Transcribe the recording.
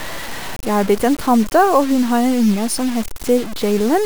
Jeg har blitt en tante, og hun har en unge som heter Jaylen.